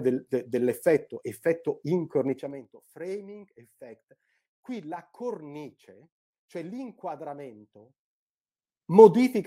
del, de, dell'effetto, effetto incorniciamento, framing effect, qui la cornice, cioè l'inquadramento, modifica